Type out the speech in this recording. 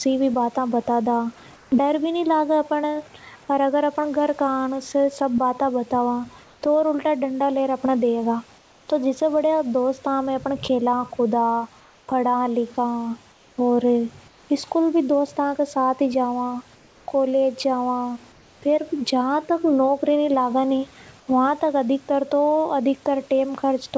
कसी भी बात बता दा पर परिवार वाला ने सारी बातआ नि बताबा। जा तक अपन नौकरी नि लगा वहां तक अधिकतर टेम खर्च तो